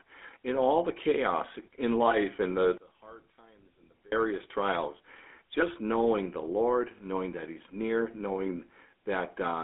In all the chaos in life and the, the hard times and the various trials, just knowing the Lord, knowing that He's near, knowing that uh,